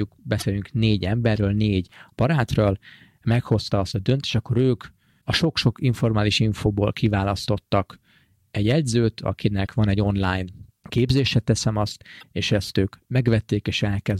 mondjuk beszélünk négy emberről, négy barátról, meghozta azt a döntést, akkor ők a sok-sok informális infóból kiválasztottak egy edzőt, akinek van egy online képzése teszem azt, és ezt ők megvették, és elkezdik